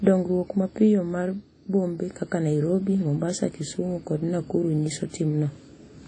Dongruok mapiyo mar bombe kaka Nairobi, Mombasa, Kisumu, kod Nakuru nyiso timno.